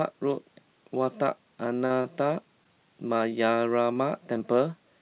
Road Wat Ananda Metyarama Temple